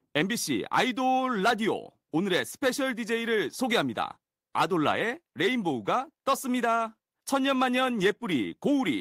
MBC 아이돌 라디오 오늘의 스페셜 DJ를 소개합니다. 아돌라의 레인보우가 떴습니다. 천년만년 예쁘리 고우리